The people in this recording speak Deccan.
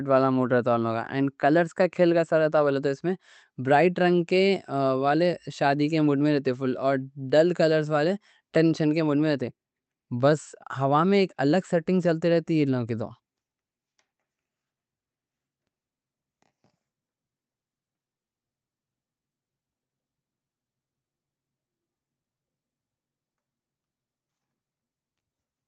والا موڈ رہتا. اور کلرز کا بولے تو، اس میں برائٹ رنگ والے شادی کے موڈ میں رہتے، اور ڈَل کلرز والے ٹینشن کے موڈ میں رہتے.